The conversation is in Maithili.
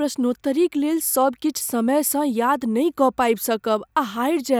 प्रश्नोत्तरीक लेल सब किछु समयसँ याद नहि कऽ पाबि सकब आ हारि